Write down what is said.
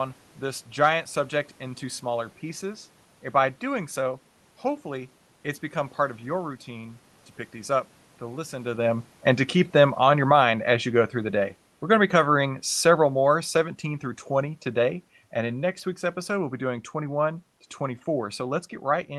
this giant subject into smaller pieces. And by doing so, hopefully it's become part of your routine to pick these up, to listen to them, and to keep them on your mind as you go through the day. We're going to be covering several more, 17 through 20 today. And in next week's episode, we'll be doing 21 to 24. So let's get right